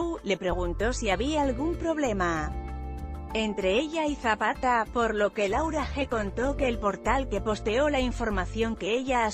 le preguntó si había algún problema entre ella y Zapata, por lo que Laura G. contó que el portal que posteó la información que ella a